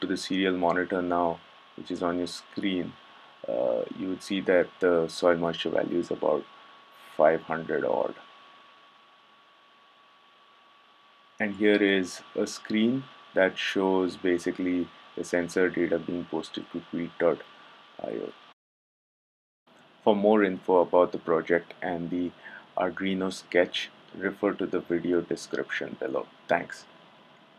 to the serial monitor now which is on your screen uh, you would see that the soil moisture value is about 500 odd and here is a screen that shows basically the sensor data being posted to dweet.io. For more info about the project and the Arduino sketch, refer to the video description below. Thanks.